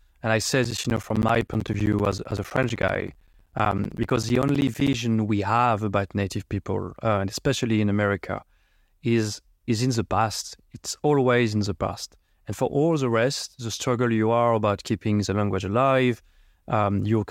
and I say this, you know, from my point of view as, as a French guy, um, because the only vision we have about native people, uh, and especially in America, is is in the past. It's always in the past. And for all the rest, the struggle you are about keeping the language alive, um, your